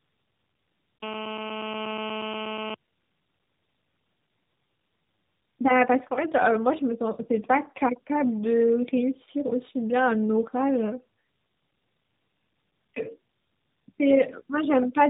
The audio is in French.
Bah, parce qu'en fait euh, moi je me sentais pas capable de réussir aussi bien un oral. Euh, c'est- Moi j'aime pas